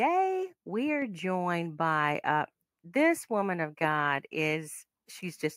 today we are joined by uh, this woman of God is she's just